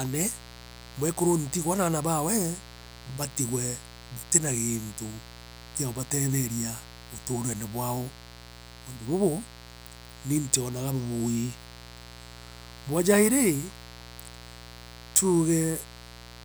mwekuru ntigwa na aana bawe batigwe batina giintu kiubateetheria uturone bwao. Uuntu bubu ni ntionaga bubuui, bwa jairi tuuge